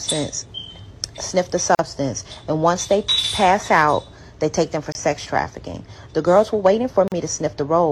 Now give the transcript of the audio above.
substance, sniff the substance. And once they pass out, they take them for sex trafficking. The girls were waiting for me to sniff the rolls